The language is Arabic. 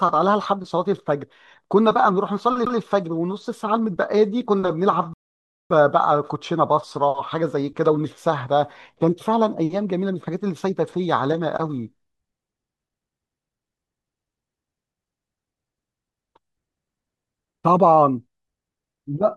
عليها لحد صلاة الفجر كنا بقى نروح نصلي الفجر ونص الساعة المتبقية دي كنا بنلعب بقى كوتشينة بصرة حاجة زي كده ونتسهرة كانت فعلا أيام جميلة من الحاجات اللي سايبة فيا علامة قوي طبعا لا